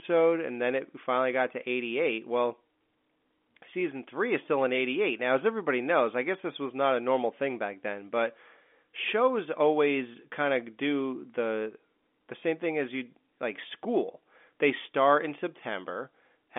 episode, and then it finally got to 88. Well, season three is still in 88. Now, as everybody knows, I guess this was not a normal thing back then, but shows always kind of do the the same thing as you like school. They start in September